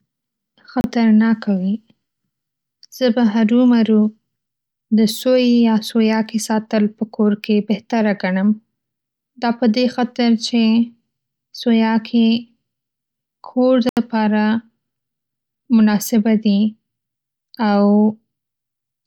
خطرناکه وي.‌ زه به هرومرو د سوی یا سویاکې ساتل په کور کې بهتره ګڼم. دا په دې خاطر چې سویاکې کور د پاره مناسبه دي او